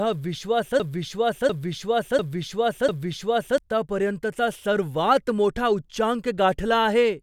विश्वासच आत्तापर्यंतचा सर्वात मोठा उच्चांक गाठला आहे!